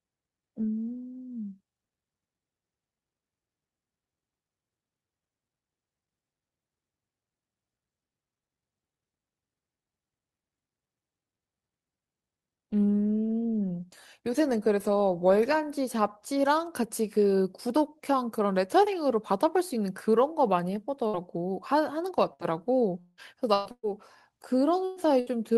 음, 음, 요새는 그래서 월간지 잡지랑 같이 그 구독형 그런 레터링으로 받아볼 수 있는 그런 거 많이 해보더라고, 하, 하는 것 같더라고. 그래서 나도 그런 회사에 좀